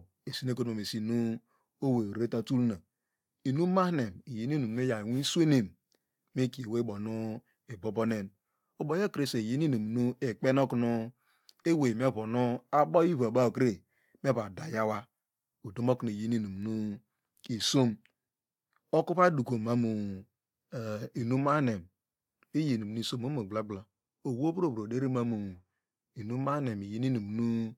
mekolutumanu awey erere ta tulna imimahine iyin inum migaw inwiewenem mikieowey ubomu ibobman ubayo krese iyiom inum nu ikpenoku ewey evon obo ivaba ukre me vo da yawa utomokunu iyini inumu isom okuva duko mami eh inumahine iyi inumnu